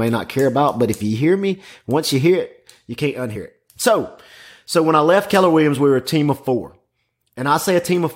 may not care about. But if you hear me, once you hear it, you can't unhear it. So, so when I left Keller Williams, we were a team of four, and I say a team of